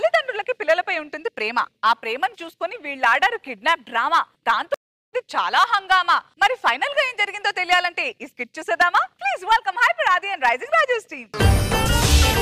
తల్లిదండ్రులు తల్లిదండ్రులకి పిల్లలపై ఉంటుంది ప్రేమ ఆ ప్రేమను చూసుకొని వీళ్ళాడారు కిడ్నాప్ డ్రామా దాంతో చాలా హంగామా మరి ఫైనల్ గా ఏం జరిగిందో తెలియాలంటే ఈ స్కిట్ చూసేదామా ప్లీజ్ వెల్కమ్ హై Radhi and rising Rajesh team